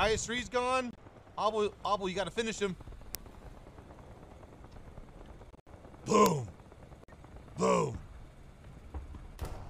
IS3's gone. Obble, Obble, you gotta finish him. Boom! Boom!